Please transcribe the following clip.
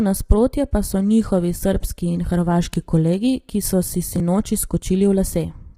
nasprotje pa so njihovi srbski in hrvaški kolegi, ki so si sinoči skočili v lase.